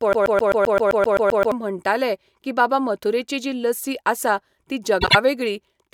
म्हणटालें की बाबा मथुरेची जी लस्सी आसा ती जगावेगळी